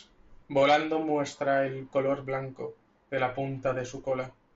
volando muestra el color blanco de la punta de su cola.